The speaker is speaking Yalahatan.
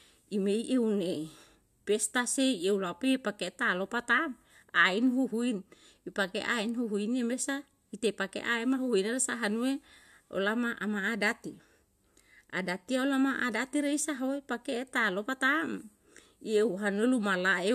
imei iu ne pesta se eu la pe pake ta'alopa taa'm ain huhui pake ain huhui ni mesa ite pake aem huhuin saha nue olama ama adati adati olama adati reisa hoi pakea ta ta'a lopa taam ieu han lolu mala